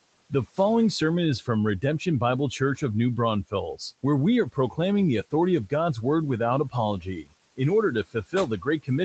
The following sermon is from Redemption Bible Church of New Braunfels, where we are proclaiming the authority of God's Word without apology, in order to fulfill the Great Commission